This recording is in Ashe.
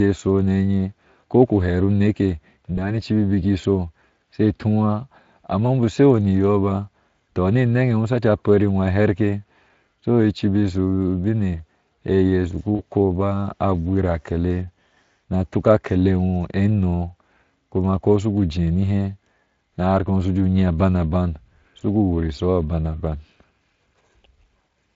sheshu ne enyeɛ ko ku her uneke wan icibi bik isho she tun, amma bik shewɔɔ ni yɔɔ ba, tɔ ne anaɔ wɔ shaje par a herke so icibi shu ubine eye shika baan agwira akele na tuk akele iwɔɔ enɔɔ kuma ko shige je nihe narke wɔɔ shidu yi abaŋ aban shugu wur isjiho abaŋ aban